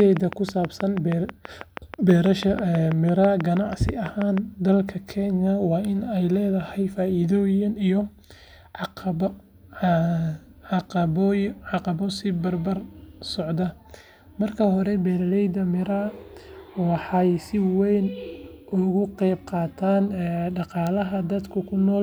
ku saabsan beerashada miraa ganacsi ahaan dalka Kenya waa in ay leedahay faa’iidooyin iyo caqabado is barbar socda. Marka hore, beerashada miraa waxay si weyn uga qayb qaadataa dhaqaalaha dadka ku nool